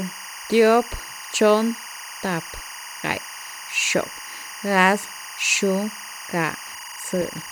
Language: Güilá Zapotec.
tiop, chon, tap, gai, xop, gaz, xun, gáh, tzë.